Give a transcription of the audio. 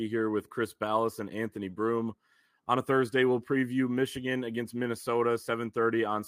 here with Chris Balas and Anthony Broome. On a Thursday, we'll preview Michigan against Minnesota, 7:30 on